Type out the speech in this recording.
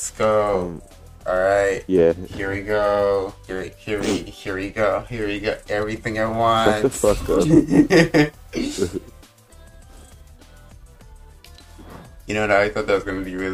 go. Um, all right. Yeah. Here we go. Here, here we, here we go. Here we go. Everything I want. Shut the fuck up. you know, that I thought that was going to be